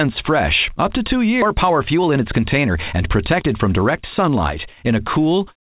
fresh, up to two years. power fuel in its container and protect it from direct sunlight in a cool,